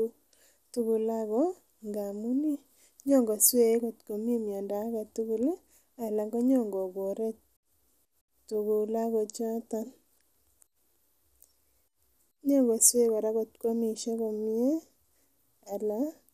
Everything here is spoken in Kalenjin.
tugul ako ih ngamuun ih inyokosue kot ko me mianda agetugul anan iyon ko kogore inyokosue atkoamishe komie anan anan